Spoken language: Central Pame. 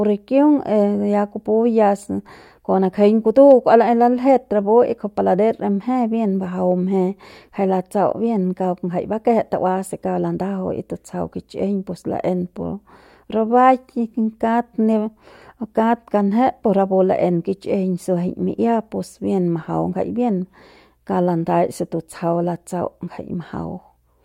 rikiung e ya kupu ya kon nakejeiñ kutu kua laei laljet rapu y kujupu ladets re mje bien bajau rapu mje jai latsau bien jai bakejet ta'ua se kauk ladajau y tutsjau kich'ijiñ pues la'en pun rubaik y y kat kat kanjet pus rapu laen kich'ijiñ suejeiñ mi'ia pues bien majau jai bien kauk landach se tutsjau latsau jai majau